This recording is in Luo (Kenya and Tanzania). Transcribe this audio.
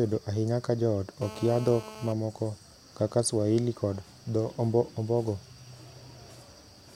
bedo ahinya ka joot okia dhok mamoko kaka swahili kod dhoo ombogo.